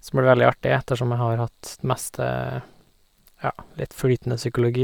Som blir veldig artig ettersom jeg har hatt mest, ja, litt flytende psykologi